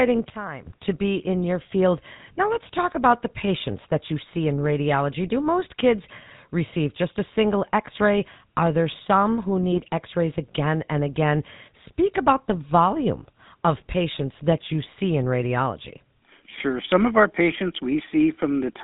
time to be in your field. Now, let's talk about the patients that you see in radiology. Do most kids receive just a single x ray? Are there some who need x rays again and again? Speak about the volume of patients that you see in radiology. Sure. Some of our patients we see from the